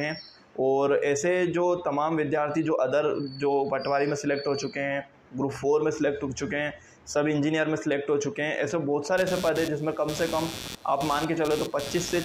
हैं और ऐसे जो तमाम विद्यार्थी जो अदर जो बटवारी में सिलेक्ट हो चुके हैं ग्रुप फोर में सिलेक्ट हो चुके हैं सब इंजीनियर में सिलेक्ट हो चुके हैं ऐसे बहुत सारे ऐसे पद हैं जिसमें कम से कम आप मान के चलो तो 25 से